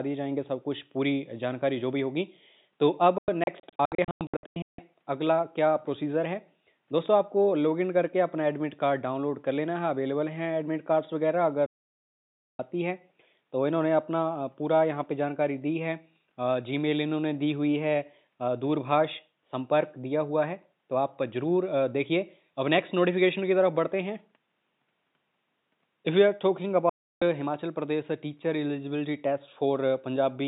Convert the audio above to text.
दिए जाएंगे सब कुछ पूरी जानकारी जो भी होगी तो अब नेक्स्ट आगे हम बढ़ते हैं अगला क्या प्रोसीजर है दोस्तों आपको लॉगिन करके अपना एडमिट कार्ड डाउनलोड कर लेना है अवेलेबल हैं एडमिट कार्ड्स वगैरह अगर आती है तो इन्होंने अपना पूरा यहाँ पे जानकारी दी है जीमेल इन्होंने दी हुई है दूरभाष संपर्क दिया हुआ है तो आप जरूर देखिए अब नेक्स्ट नोटिफिकेशन की तरफ बढ़ते हैं if you are talking about Himachal Pradesh teacher eligibility test for Punjabi